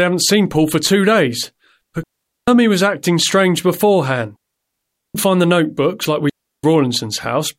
haven't seen Paul for two days, but he was acting strange beforehand. find the notebooks like we Rawlinsons' house,